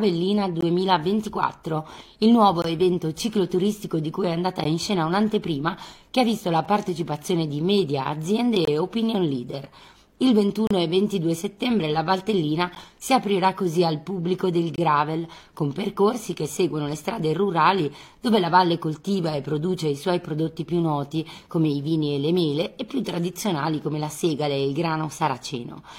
Gravellina 2024, il nuovo evento cicloturistico di cui è andata in scena un'anteprima che ha visto la partecipazione di media, aziende e opinion leader. Il 21 e 22 settembre la Valtellina si aprirà così al pubblico del Gravel, con percorsi che seguono le strade rurali dove la valle coltiva e produce i suoi prodotti più noti, come i vini e le mele, e più tradizionali come la segale e il grano saraceno.